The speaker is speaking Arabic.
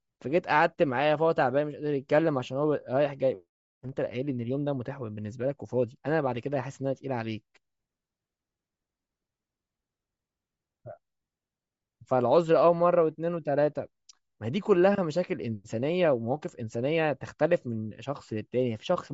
فجيت قعدت معاه فهو تعبان مش قادر يتكلم عشان هو رايح جاي انت اللي قايل لي ان اليوم ده متاح بالنسبه لك وفاضي انا بعد كده هحس ان انا تقيل عليك فالعذر اه مره واثنين وثلاثه ما دي كلها مشاكل إنسانية ومواقف إنسانية تختلف من شخص للتاني في شخص